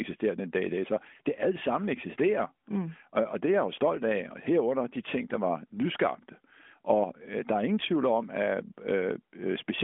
eksisterer den dag i dag. Så det alt sammen eksisterer. Mm. Og, og det er jeg jo stolt af. Og herunder de ting, der var nyskabte. Og øh, der er ingen tvivl om, at øh, øh specielt